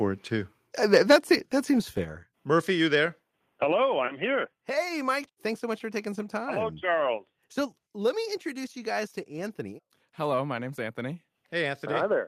it too. Uh, that's it. That seems fair. Murphy, you there? Hello, I'm here. Hey, Mike. Thanks so much for taking some time. Hello, Charles. So let me introduce you guys to Anthony. Hello, my name's Anthony. Hey, Anthony. Hi there.